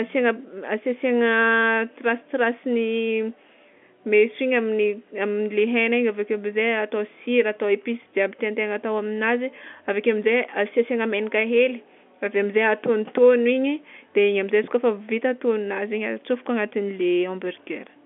asiagna asiasiagna trasitrasin'ny meso igny amle hegna igny aveke amizay atao sira atao episy jiaby tiantegna atao aminazy aveke amizay asiasiagna menaka hely aveo amizay atôgnotôgno igny de igny amizay izy kôfa vita tôgnonazy igny de atsofoko agnatinle hamburger.